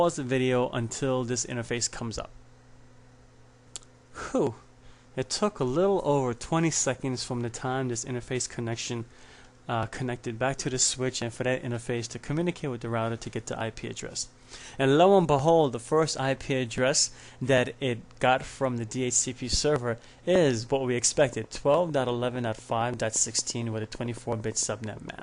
the video until this interface comes up. Whew. It took a little over 20 seconds from the time this interface connection uh, connected back to the switch and for that interface to communicate with the router to get the IP address. And lo and behold, the first IP address that it got from the DHCP server is what we expected 12.11.5.16 with a 24 bit subnet